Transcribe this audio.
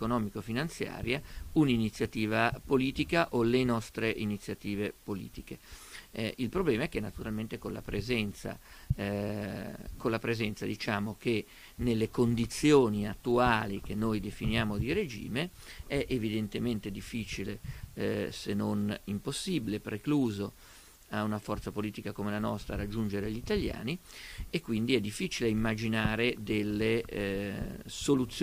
economico-finanziaria un'iniziativa politica o le nostre iniziative politiche. Eh, il problema è che naturalmente con la presenza, eh, con la presenza diciamo che nelle condizioni attuali che noi definiamo di regime è evidentemente difficile, eh, se non impossibile, precluso a una forza politica come la nostra raggiungere gli italiani e quindi è difficile immaginare delle eh, soluzioni